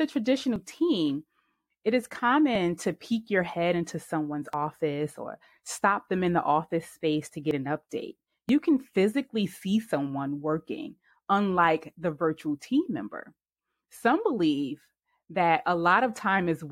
the traditional team, it is common to peek your head into someone's office or stop them in the office space to get an update. You can physically see someone working, unlike the virtual team member. Some believe that a lot of time is